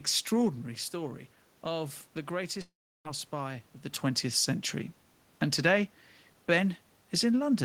extraordinary story of the greatest spy of the 20th century. And today, Ben is in London.